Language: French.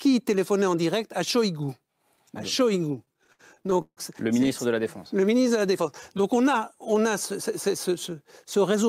qui téléphonait en direct À Shoigu. À Donc, le ministre de la Défense. Le ministre de la Défense. Donc on a, on a ce, réseau